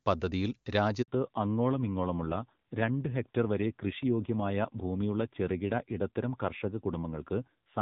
പദ്ധതിയിൽ രാജ്യത്ത് അങ്ങോളമിങ്ങോളമുള്ള രണ്ട് ഹെക്ടർ വരെ കൃഷിയോഗ്യമായ ഭൂമിയുള്ള ചെറുകിട, ഇടത്തരം കർഷക കുടുംബങ്ങൾക്ക്